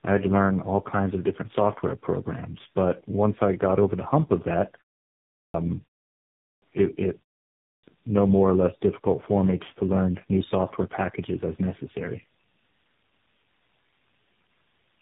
I had to learn all kinds of different software programs. But once I got over the hump of that, um, it, it no more or less difficult for me to learn new software packages as necessary.